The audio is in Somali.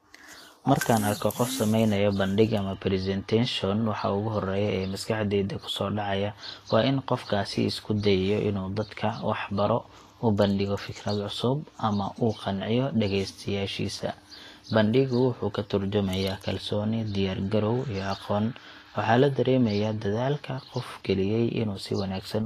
Markaan arko qof samaynaya bandhig ama presentation, waxa ugu horreeya ee maskaxdayda ku soo dhacaya waa in qofkaasi isku dayayo inuu dadka wax baro, u bandhigo fikrad cusub, ama uu qanciyo dhagaystayaashiisa. Bandhiggu wuxuu ka tarjumayaa kalsooni, diyaar garow, iyo aqoon. Waxaa la dareemayaa dadaalka qofka geliyay inuu si wanaagsan